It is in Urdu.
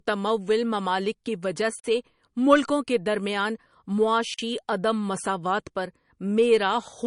متمول ممالک کی وجہ سے ملکوں کے درمیان معاشی عدم مساوات پر میرا خون